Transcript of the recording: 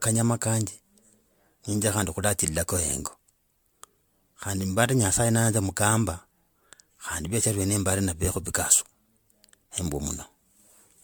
kanyama kanje nendzya kandi kulaachilako hengo khandi mbara nyasaye na ayanza mugambe khandi biashara vyenevyo mbara avieko vukasi. Embu muno.